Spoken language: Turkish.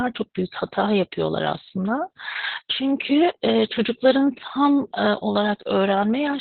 çok büyük hata yapıyorlar aslında. Çünkü e, çocukların tam e, olarak öğrenme